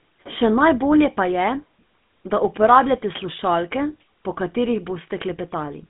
Še najbolje pa je, da uporabljate slušalke, po katerih boste klepetali.